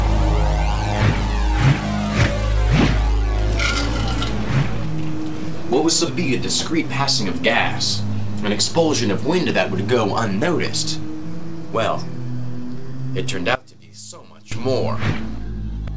What was supposed be a discreet passing of gas, an expulsion of wind that would go unnoticed, well, it turned out to be so much more.